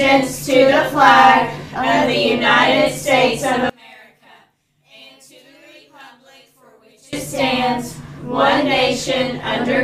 to the flag of the United States of America and to the republic for which it stands, one nation under